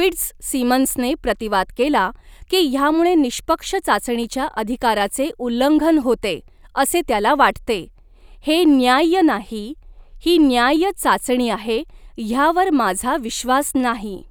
फिट्झसिमन्सने प्रतिवाद केला की ह्यामुळे निष्पक्ष चाचणीच्या अधिकाराचे उल्लंघन होते, असे त्याला वाटते. "हे न्याय्य नाही. ही न्याय्य चाचणी आहे, ह्यावर माझा विश्वास नाही."